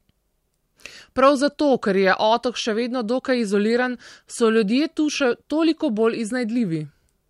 Prav zato, ker je otok še vedno dokaj izoliran, so ljudje tu še toliko bolj iznajdljivi.